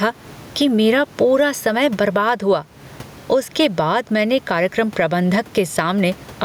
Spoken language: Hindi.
था कि मेरा पूरा समय बर्बाद हुआ। उसके बाद मैंने कार्यक्रम प्रबंधक के सामने